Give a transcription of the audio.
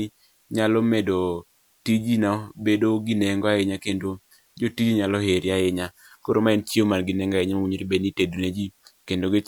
nyalo medo tijino bedo gi nengo ahinya kendo jotiji nyalo heri ahinya koro ma en chiemo man gi neng'o ahinya mi tedo ne ji kendi